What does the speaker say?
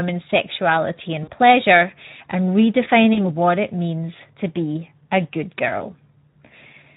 women's sexuality and pleasure, and redefining what it means to be a good girl.